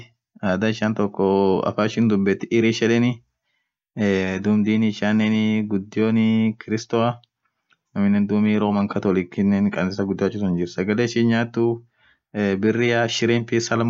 adhaa ishian toko afan ishin dhubethu irish yedheni ee dhub dini ishianen ghudion kristoa aminen dhub roman Catholic kanisa ghudio achisun jira sagale ishin nyathu birria shirin peas